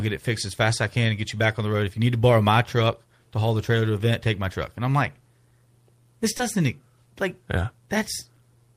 get it fixed as fast as I can and get you back on the road. If you need to borrow my truck to haul the trailer to event, take my truck. And I'm like, this doesn't, like, yeah. that's